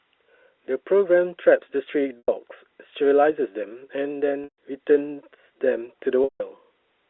the programme traps the stray dogs sterilises them then returns them to the wild